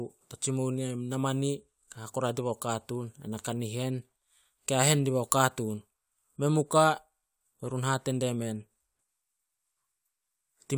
ta tsimou dia namani hakoro dibao katuun ana kanihen, ke hahen dibao katuun. Men mu ka be run hate die men. Tin